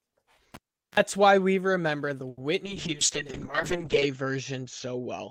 That's why we remember the Whitney Houston and Marvin Gaye versions so well.